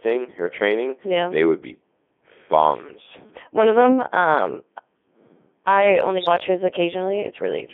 lifting or training, yeah, they would be bums. One of them, um, I only watch his occasionally. It's really